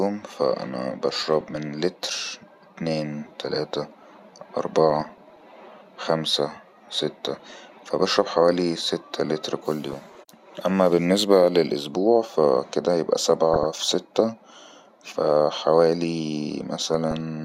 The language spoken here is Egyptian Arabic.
يوم فأنا بشرب من لتر اتنين تلاته اربعه خمسه سته فبشرب حوالي سته لتر كل يوم أما بالنسبة للإسبوع فكدا هي بقى سبعه في سته فحوالي مثلا